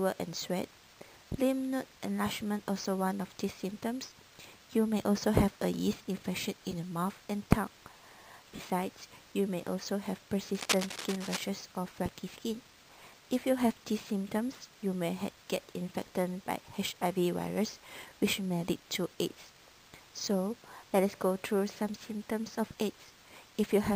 and sweat. Lymph node enlargement also one of these symptoms. You may also have a yeast infection in the mouth and tongue. Besides, you may also have persistent skin rashes or flaky skin. If you have these symptoms, you may get infected by HIV virus, which may lead to AIDS. So, let us go through some symptoms of AIDS. If you have